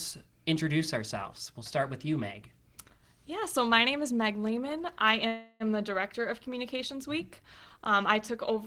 introduce ourselves? We'll start with you, Meg. Yeah, so my name is Meg Lehman. I am the director of Communications Week. Um, I took